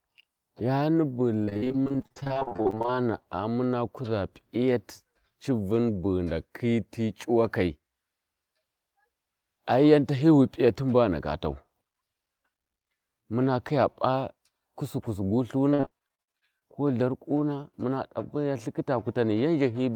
Yani bughu layi mun taa gwamana mua Kuza p’yati civuu bughu ndakhi ti c’uwa kai ai yan tahiyi wi p’yatin ba ghu ndaka tau, muna kiya p’a kuskusi gu lthuna ko Itharkuna mu mun thikita kutani yan Zhaliyi